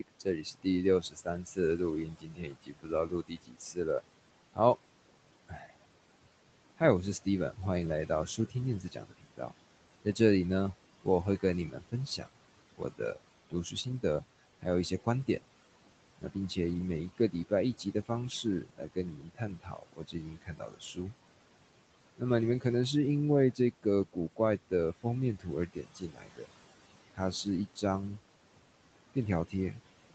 这里是第六十三次录音，今天已经不知道录第几次了。好，嗨，我是 Steven，欢迎来到书听念子讲的频道。在这里呢，我会跟你们分享我的读书心得，还有一些观点。那并且以每一个礼拜一集的方式来跟你们探讨我最近看到的书。那么你们可能是因为这个古怪的封面图而点进来的，它是一张。便条贴，然